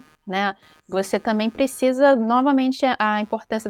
né, você também precisa, novamente, a importância